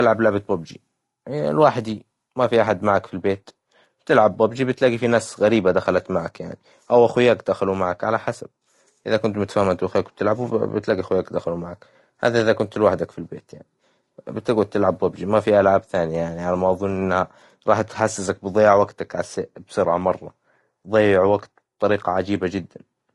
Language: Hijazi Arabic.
ألعب لعبة ببجي، لوحدي ما في أحد معك في البيت، تلعب ببجي بتلاقي في ناس غريبة دخلت معك يعني أو أخوياك دخلوا معك على حسب، إذا كنت متفاهم إنت وأخيكوا وتلعبوا بتلاقي أخوياك دخلوا معك، هذا إذا كنت لوحدك في البيت يعني بتقعد تلعب ببجي ما في ألعاب ثانية يعني، على ما أظن إنها راحت تحسسك بضياع وقتك بسرعة مرة ضيع وقت بطريقة عجيبة جدًا.